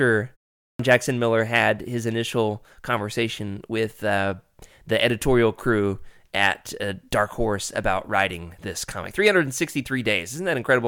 Jackson Miller had his initial conversation with uh, the editorial crew at uh, Dark Horse about writing this comic. 363 days. Isn't that incredible,